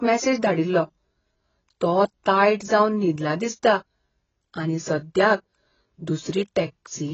message धाडिल्लो, तो तायट जावन न्हिदला दिसता आनी सद्याक दुसरीय टॅक्सी